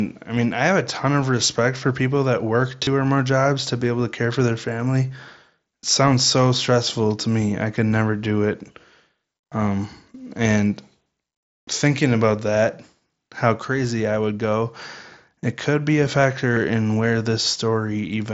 I mean, I have a ton of respect for people that work two or more jobs to be able to care for their family. It sounds so stressful to me. I could never do it. Um, and thinking about that, how crazy I would go, it could be a factor in where this story